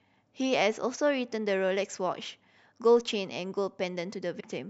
he has also return the Rolex watch gold chain and gold pendant to the victim